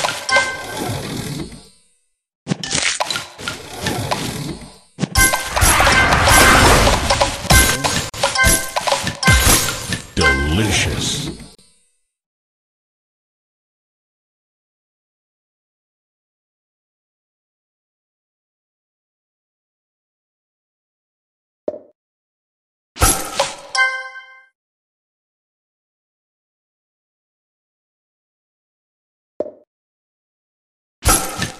delicious.